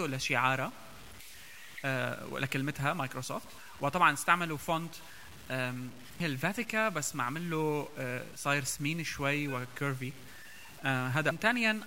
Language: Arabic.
لشعارها ولكلمتها مايكروسوفت وطبعا استعملوا فونت هيلفاتيكا بس معمل له آه، صاير سمين شوي وكيرفي آه هذا ثانيا